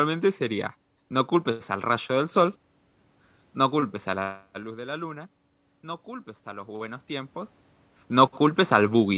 literalmente sería, no culpes al rayo del sol, no culpes a la luz de la luna, no culpes a los buenos tiempos, no culpes al boogie.